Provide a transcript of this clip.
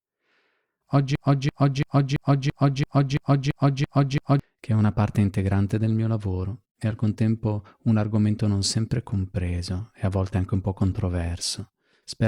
Oggi che è una parte integrante del mio lavoro e al contempo un argomento non sempre compreso e a volte anche un po' controverso,